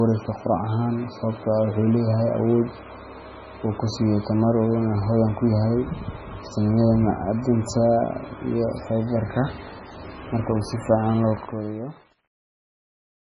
boorashka quraac ahaan sababtoo ah wuxuu leeyahay awood uu ku siiyo tamar, wuxuuna hodan ku yahay fiitamiinada, macdanta, iyo fiber-ka. Marka uu si fiican loo kariyo oo